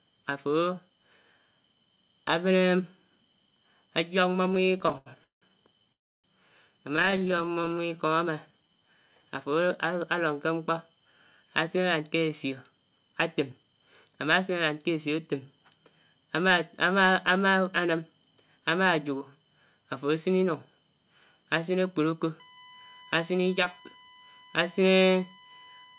ábén, ájiógh mmóng mmóng ikòng, ámájióg mmóng mmóng Ikóng ámá áfò dóng kè mkpò, ásin ádán ké ésiò átèm, ámá sin ádán kè ésiò átèm ámá nám, ámá jòhò àfò sin ínung ásin ákpòròkò ásin iyàk, ásin